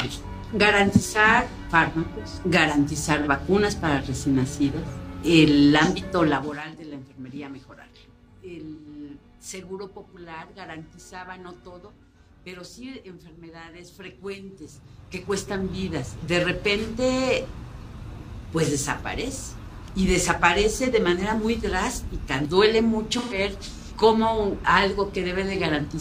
mal. Garantizar fármacos, garantizar vacunas para recién nacidos, el ámbito laboral de la enfermería mejorar. El seguro popular garantizaba no todo, pero sí enfermedades frecuentes que cuestan vidas. De repente, pues desaparece. Y desaparece de manera muy drástica. Duele mucho ver cómo algo que debe de garantizar